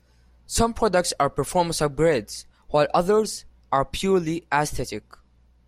Some products are performance upgrades, while others are purely aesthetic.